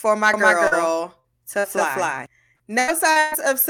for my girl to fly. No signs of